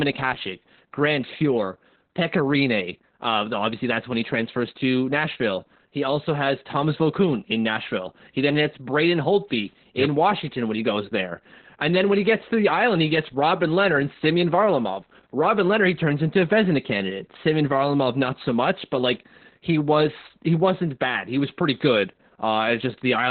hasek grant fuhr pekka rinne uh, obviously that's when he transfers to nashville he also has Thomas Vokoun in Nashville. He then gets Braden Holtby in yep. Washington when he goes there. And then when he gets to the island, he gets Robin Lehner and Simeon Varlamov. Robin Lehner, he turns into a Vezina candidate. Simeon Varlamov, not so much, but like he was, he wasn't bad. He was pretty good. Uh, it's just the